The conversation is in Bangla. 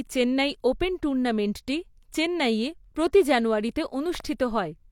চেন্নাই ওপেন টুর্নামেণ্টটি চেন্নাইয়ে, প্রতি জানুয়ারিতে অনুষ্ঠিত হয়।